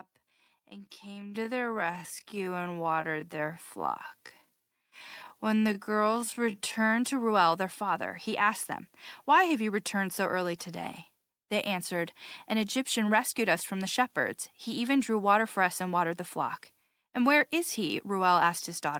and came to their rescue and watered their flock. When the girls returned to Reuel, their father, he asked them, Why have you returned so early today? They answered, An Egyptian rescued us from the shepherds. He even drew water for us and watered the flock. And where is he? Reuel asked his